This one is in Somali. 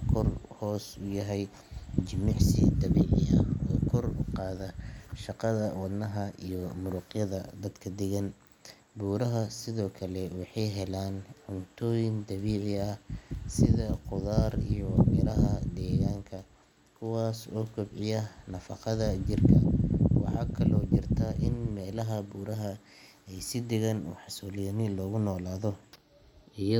kor iyo hoos uu yahay jimicsi dabiici ah oo kor u qaada shaqada wadnaha iyo muruqyada dadka deggan buuraha sidoo kale waxay helaan cuntooyin dabiici ah sida khudaar iyo miraha deegaanka kuwaas oo kobciya nafaqada jirka waxaa kaloo jirta in meelaha buuraha ah ay si deggan oo xasilloon loogu noolaado